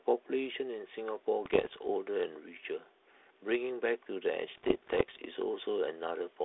population in Singapore gets older and richer bringing back to the estate tax is also another